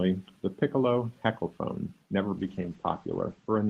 the piccolo heckelphone never became popular, for a